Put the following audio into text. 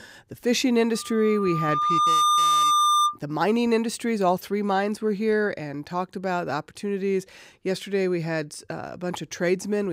the fishing industry, we had people from the mining industries. All three mines were here and talked about the opportunities. Yesterday, we had uh, a bunch of tradesmen, we